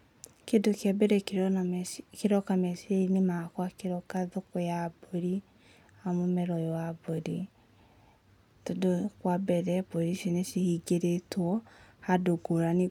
Kĩndũ kĩa mbere kĩroka meciria-inĩ makwa kĩroka thoko ya mbũri. Hamu mũmera ũyũ wa mbũri. Tondũ, wambere mbũri ici nĩ ihingĩrĩtwo handũ ngũrani